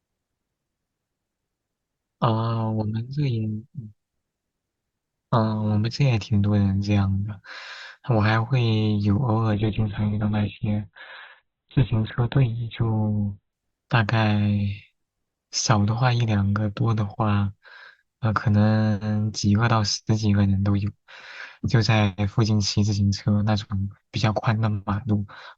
啊、我们这也嗯，我们这也挺多人这样的。我还会有偶尔就经常遇到那些自行车队，就大概少的话一两个，多的话，呃，可能几个到十几个人都有，就在附近骑自行车那种比较宽的马路，